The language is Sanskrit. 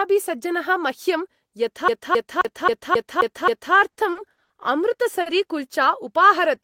पञ्जाबीसज्जनः मह्यं यथार्थम् अमृतसरीकुल्चा उपाहरत्,